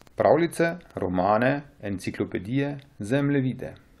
Pravljice, romane, enciklopedije, zemljevide.